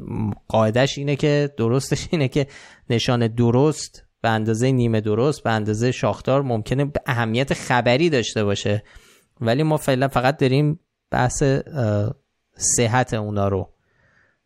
قاعدش اینه که درستش اینه که نشان درست به اندازه نیمه درست به اندازه شاختار ممکنه به اهمیت خبری داشته باشه ولی ما فعلا فقط داریم بحث صحت اونا رو